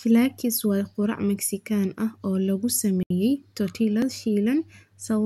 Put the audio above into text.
Chilaquiles waa quraac Mexican ah oo lagu sameeyay tortillas shiilan, salsa